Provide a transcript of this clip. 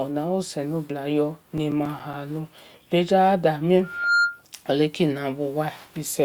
ona oselobua yo gbe nima ghalu bhe gio da ghe oleki labhu wa